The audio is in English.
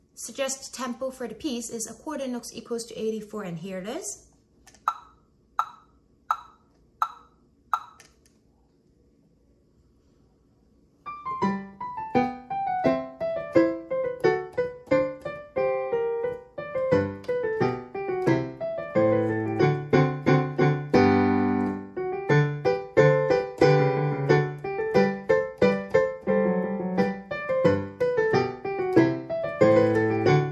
Suggested tempo for the piece is a quarter notes equals to 84 and here it is.